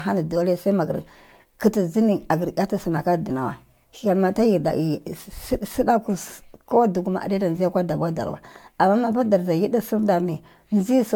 hani dplema kiti dini agur eti sini ka dunədəi həlma tayarda suɗakurs ko dukumə ənjəi əkwə ɗabəɗarwəi əmmə mə dər ja yiɗi sirdərni jisosa